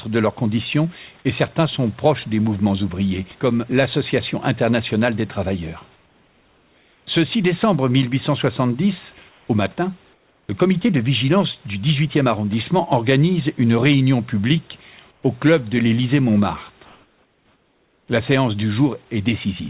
de leurs conditions et certains sont proches des mouvements ouvriers, comme l'Association internationale des travailleurs. Ce 6 décembre 1870, au matin, le comité de vigilance du 18e arrondissement organise une réunion publique au club de l'Élysée-Montmartre. La séance du jour est décisive.